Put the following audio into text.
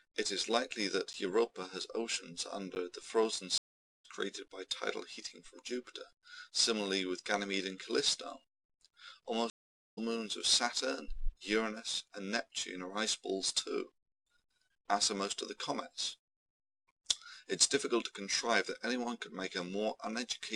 it is likely that Europa has oceans under the frozen created by tidal heating from Jupiter, similarly with Ganymede and Callisto. Almost the moons of Saturn, Uranus, and Neptune are ice balls too, as are most of the comets. It's difficult to contrive that anyone could make a more uneducated